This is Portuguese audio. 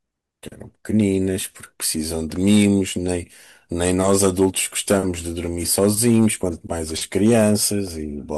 eram pequeninas, porque precisam de mimos, nem, nem nós adultos gostamos de dormir sozinhos, quanto mais as crianças, e blá